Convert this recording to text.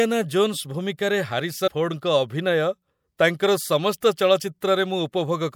Jones ଭୂମିକାରେ Harrison ଫୋର୍ଡଙ୍କ ଅଭିନୟ ତାଙ୍କର ସମସ୍ତ ଚଳଚ୍ଚିତ୍ରରେ ମୁଁ ଉପଭୋଗ